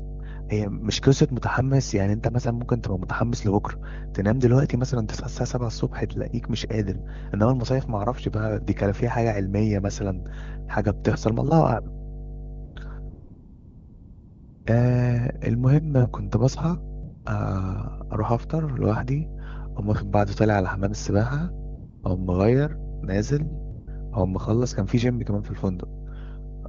هي مش قصة متحمس يعني انت مثلا ممكن تبقى متحمس لبكرة تنام دلوقتي مثلا تصحى الساعة 7 الصبح تلاقيك مش قادر انما المصايف معرفش بقى دي كان فيها حاجة علمية مثلا حاجة بتحصل ما الله اعلم آه المهم كنت بصحى آه اروح افطر لوحدي اقوم واخد بعض طالع على حمام السباحة اقوم مغير نازل اقوم مخلص كان في جيم كمان في الفندق